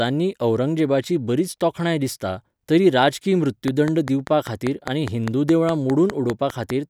औरंगजेबाची बरीच तोखणाय दिसता, तरी राजकी मृत्युदंड दिवपा खातीर आनी हिंदू देवळां मोडून उडोवपा खातीर